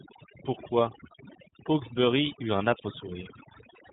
?… Pourquoi ?…» Hawksbury eut un âpre sourire.